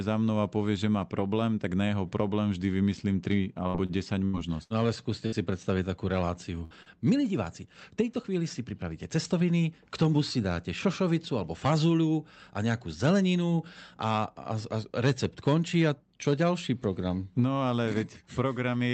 za mnou a povie, že má problém, tak na jeho problém vždy vymyslím 3 alebo 10 možností. No ale skúste si predstaviť takú reláciu. Milí diváci, v tejto chvíli si pripravíte cestoviny, k tomu si dáte šošovicu alebo fazuľu a nejakú zeleninu a, a, a recept končí a čo ďalší program? No ale veď program je